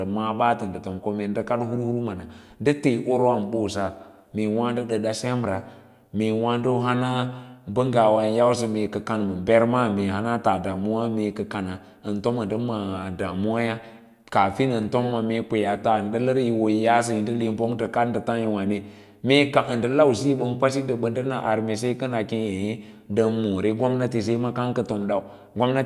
aa baatan nda kad hurhur mana nda tee oro ma bosa mee waado dada semra mee ba ngaa han a kan yauso mee ka kanaa bermaa ba kataaa damuwa mee ra kana an tom nda mas damuwa kaafin ran tomo mee kwe a tauna yala awo yi yaasa i ne bang wo nda kad nda taa ya aane mee kaba nda lau siyo iban kwasi nda ban da na arme se kam ka tom dau gomnatise